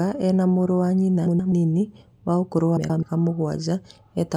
ena mũrũ wa nyina mũnini wa ũkũrũ wa mĩaka mũgwanja